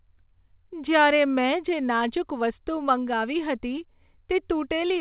જ્યારે મેં જે નાજુક વસ્તુ મંગાવી હતી તે તૂટેલી